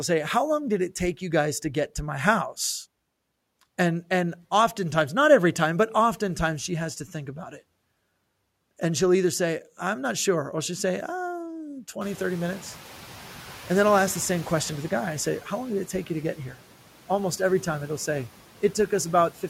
say, "How long did it take you guys to get to my house?" And and oftentimes, not every time, but oftentimes she has to think about it. And she'll either say, "I'm not sure," or she'll say, uh, 20, 30 minutes." And then I'll ask the same question to the guy. I say, "How long did it take you to get here?" Almost every time it'll say it took us about